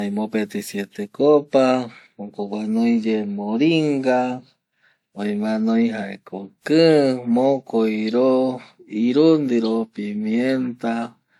mopeti siete copas jare anoi ye moringa oime anoi jaeko kï mokoi, irundi pimienta